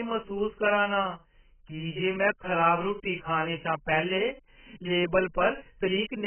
मसूस करा 'रना आं की जे में खराब रुट्टी खाने शा पैह्‌लें लेबलै पर तरीक